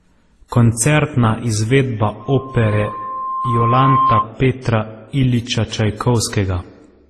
Koncertna izvedba opere Jolanta Petra Iljiča Čajkovskega.